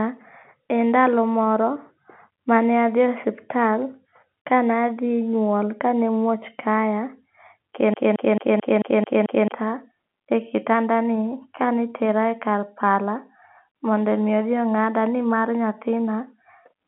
en ndalo moro mane adhi e suptal, kane adhi nyuol, kane muoch kaya. Kendo oketa e kitandani, kane itera e kar pala mondo omi odhi ongáda, ni mar nyathina,